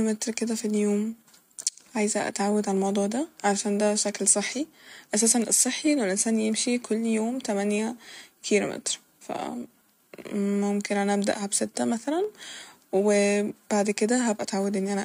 متر كده ف اليوم عايزه أتعود ع الموضوع ده عشان ده شكل صحي أساسا الصحي إنه الانسان يمشي كل يوم تمانية كيلو متر ف ممكن أنا أبدأها بستة مثلا وبعد كده هبقى أتعود إني أنا